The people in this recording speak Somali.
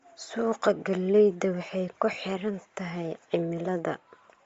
Suuqa galleyda waxay ku xiran tahay cimilada.